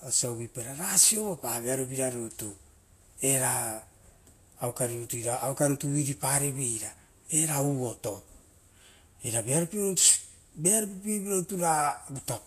osia rasovopa vearopievira rutu, era aue kare rutu uiriparevera era uuoto era vearopievira rutu ra